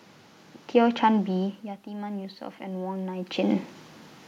Thio Chan Bee Yatiman Yusof and Wong Nai Chin